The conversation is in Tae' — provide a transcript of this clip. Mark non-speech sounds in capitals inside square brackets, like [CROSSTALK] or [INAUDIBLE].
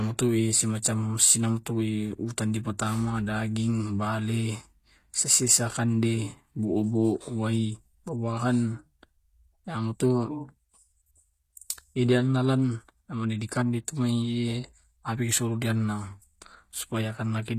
iyamtu eh semacam si namtue [HESITATION] [UNINTELLIGIBLE] dipatama daging, bale, sisa sisa kande, bobo, wai, buah-buahan. Yamtu [NOISE] idealnalen [UNINTELLIGIBLE] dikande tumai [HESITATION] abe su dianeng supaya karna